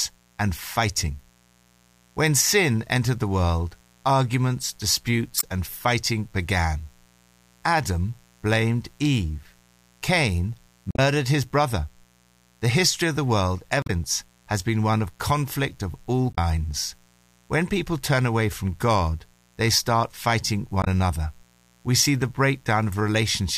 and fighting. When sin entered the world, arguments, disputes, and fighting began. Adam blamed Eve. Cain murdered his brother. The history of the world ever since has been one of conflict of all kinds. When people turn away from God, they start fighting one another. We see the breakdown of relationships